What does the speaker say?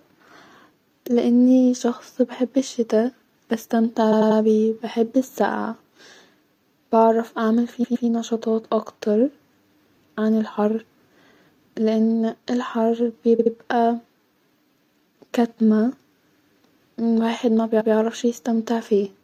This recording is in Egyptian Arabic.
الشديده-لاني شخص بيحب الشتا بستمتع بيه-بحب السقعه-بعرف اعمل فيه نشاطات اكتر-عن الحر-لان بيقي-كتمه-الواحد مبيعرفش يستمتع فيه